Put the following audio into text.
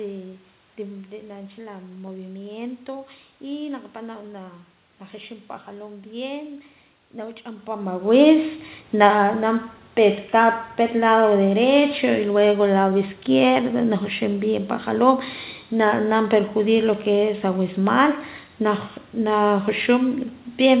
re' rinaan cha la movimiento y na kapaam na juxuum pa' ajoloom bien na wach'aam paam awiis na naam peet lado derecho luego lado izquierdo najuxuum bien pa' ajoloom na naam perjudir lo que es awiismal na juxuum na juxuum bien